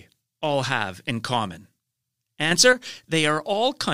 all have in common? Answer They are all